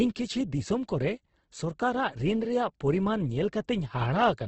ᱤᱧ ᱠᱤᱪᱷᱩ ᱫᱤᱥᱚᱢ ᱠᱚᱨᱮ ᱥᱚᱨᱠᱟᱨᱟᱜ ᱨᱤᱱ ᱨᱮᱭᱟᱜ ᱯᱚᱨᱤᱢᱟᱱ ᱧᱮᱞ ᱠᱟᱛᱮᱧ ᱦᱟᱦᱟᱲᱟ ᱟᱠᱟᱱᱟ